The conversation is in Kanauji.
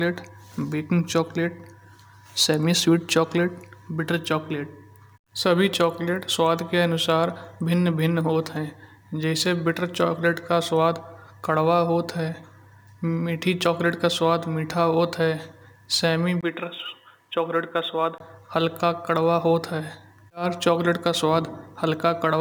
Baking chocolate, semi sweet chocolate, butter chocolate. सबही चॉकलेट स्वाद के अनुसार भिन्न भिन्न होत हैं जैसे बिट्टर चॉकलेट का स्वाद कड़वा होता है। मीठी चॉकलेट का स्वाद मीठा होता है। सेमी बिट्टर चॉकलेट का स्वाद हलका कड़वा होता है, डार्क चॉकलेट हलका कड़वा